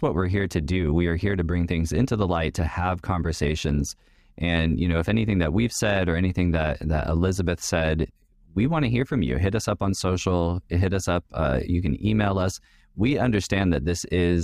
what we're here to do. We are here to bring things into the light, to have conversations. And you know, if anything that we've said or anything that that Elizabeth said we want to hear from you. Hit us up on social, hit us up. Uh, you can email us. We understand that this is